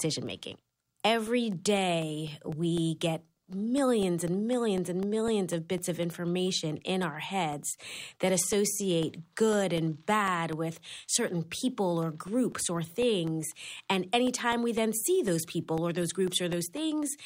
decision making. Every day we get millions and millions and millions of bits of information in our heads that associate good and bad with certain people or groups or things. And anytime we then see those people or those groups or those things,